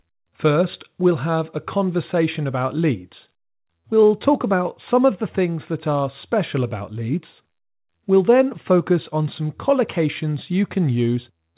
First, we'll have a conversation about Leeds. We'll talk about some of the things that are special about Leeds, We'll then focus on some collocations you can use